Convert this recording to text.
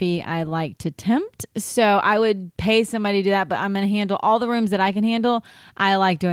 I like to tempt. So I would pay somebody to do that, but I'm gonna handle all the rooms that I can handle. I like doing